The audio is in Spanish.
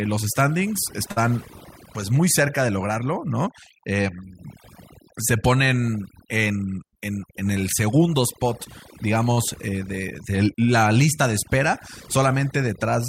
los standings, están pues muy cerca de lograrlo, ¿no? Eh, se ponen en, en el segundo spot digamos, eh, de, de, la lista de espera, solamente detrás